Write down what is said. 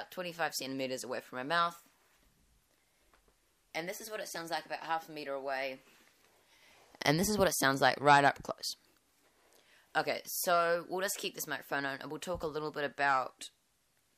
25 centimeters away from my mouth. And this is what it sounds like about half a meter away. And this is what it sounds like right up close. Okay, so we'll just keep this microphone on and we'll talk a little bit about